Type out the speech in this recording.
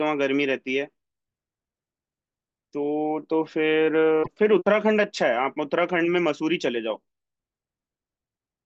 वहाँ गर्मी रहती है तो तो फिर फिर उत्तराखंड अच्छा है आप उत्तराखंड में मसूरी चले जाओ